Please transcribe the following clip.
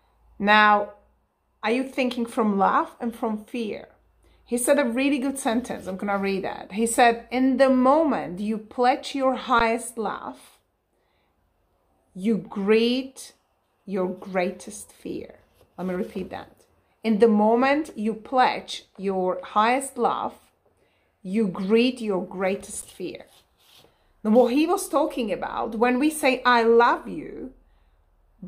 Now, are you thinking from love and from fear? He said a really good sentence. I'm going to read that. He said, In the moment you pledge your highest love, you greet your greatest fear. Let me repeat that. In the moment you pledge your highest love, you greet your greatest fear. And what he was talking about, when we say, I love you,